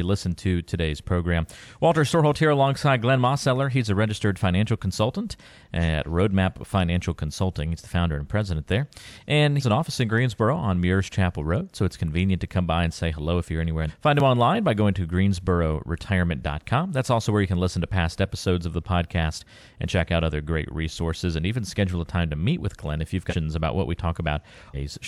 listen to today's program. Walter Storholt here alongside Glenn Mosteller. He's a registered financial consultant at Roadmap Financial Consulting. He's the founder and president there. And an office in Greensboro on Mears Chapel Road, so it's convenient to come by and say hello if you're anywhere in Find him online by going to greensbororetirement.com. That's also where you can listen to past episodes of the podcast and check out other great resources and even schedule a time to meet with Glenn if you've got questions about what we talk about today's